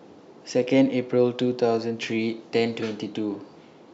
Second April two thousand three ten twenty two